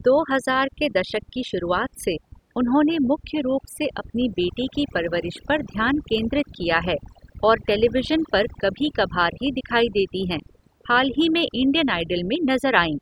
दो हज़ार के दशक की शुरुआत से, उन्होंने मुख्य रूप से अपनी बेटी की परवरिश पर ध्यान केंद्रित किया है, और टेलीविशन पर कभी कभार ही दिखाई देती हैं, हाल ही में इंडियन आइडल में नज़र आईं।